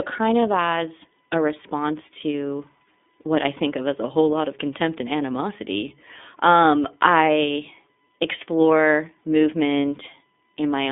kind of as a response to what I think of as a whole lot of contempt and animosity. Um, I explore movement in my